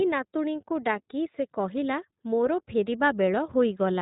ଆଈନାତୁଣୀଙ୍କୁ ଡାକି ସେ କହିଲା, ମୋର ଫେରିବାବେଳ ହୋଇଗଲା